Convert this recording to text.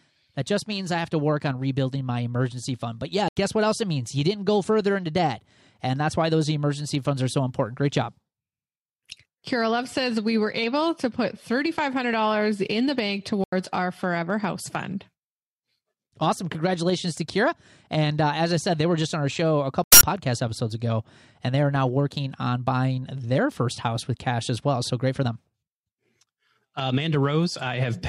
that just means I have to work on rebuilding my emergency fund. But yeah, guess what else it means? You didn't go further into debt. And that's why those emergency funds are so important. Great job. Kira Love says we were able to put $3,500 in the bank towards our forever house fund. Awesome. Congratulations to Kira. And uh, as I said, they were just on our show a couple podcast episodes ago, and they are now working on buying their first house with cash as well. So great for them. Amanda Rose, I have